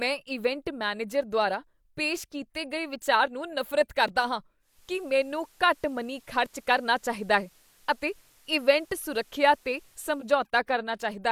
ਮੈਂ event manager ਦੁਆਰਾ ਪੇਸ਼ ਕੀਤੇ ਗਏ ਵਿਚਾਰ ਨੂੰ ਨਫ਼ਰਤ ਕਰਦਾ ਹਾਂ ਕੀ ਮੈਨੂੰ ਘੱਟ ਮਨੀ ਖ਼ਰਚ ਕਰਨਾ ਚਾਹੀਦਾ ਹੈ ਅਤੇ ਇਵੈਂਟ ਸੁਰੱਖਿਆ 'ਤੇ ਸਮਝੌਤਾ ਕਰਨਾ ਚਾਹੀਦਾ